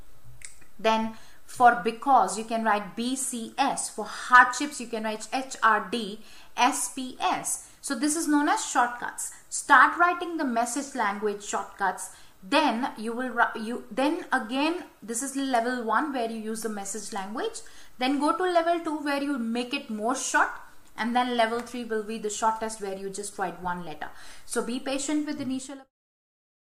then for because you can write BCS for hardships you can write H R D S P S. so this is known as shortcuts start writing the message language shortcuts then you will you then again this is level 1 where you use the message language then go to level 2 where you make it more short and then level 3 will be the shortest where you just write one letter so be patient with initial approach it takes